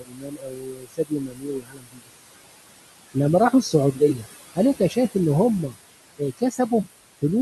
ومان او ساديو ماني والعالم دي لما راحوا السعوديه هل انت شايف ان هم آه، كسبوا فلوس